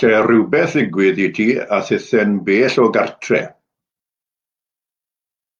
rhywbeth ddigwydd i ti, a thithau'n bell o gartre.